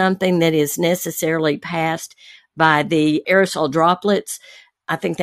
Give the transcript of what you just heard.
something that is necessarily passed by the aerosol droplets. I think